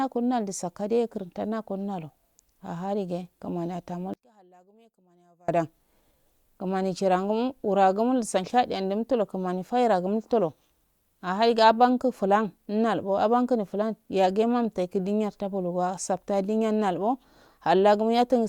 kun do sakadije kuruntana kun nalo aha diye kumani yatamoge hallangumo kumaniya badau kumania sherangunu wurangumol shel shediya numtolo kumani faira gum tolo ahe dige abanku flan unalbo abangire flan yagima umteki duniya tasologwwa asaftin dumgal nalbo hallagamu yatubsu